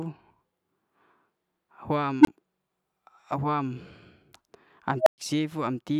am'ti